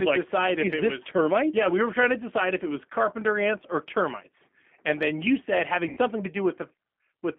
to like, decide if "Is it this was, termites?" Yeah, we were trying to decide if it was carpenter ants or termites, and then you said having something to do with the with